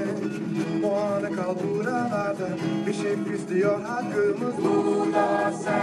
o ana kal buralarda Bir şey istiyor hakkımız da